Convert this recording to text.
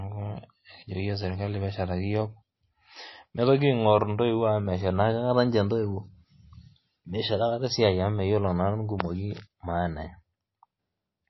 kijo yook sirkali peeshetaki yook meitoki aing'or intoiwuo amu meshete naa aikata ninche ntoiwuo, meshet aikata esiai amu meyiolo naa nkumoii maana.